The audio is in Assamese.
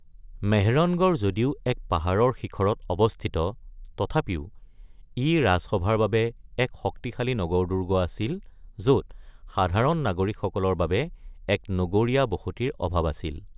মেহৰনগড় যদিও এক পাহাৰৰ শিখৰত অৱস্থিত, তথাপিও ই ৰাজসভাৰ বাবে এক শক্তিশালী নগৰ-দুৰ্গ আছিল য’ত সাধাৰণ নাগৰিকসকলৰ বাবে এক নগৰীয়া বসতিৰ অভাৱ আছিল।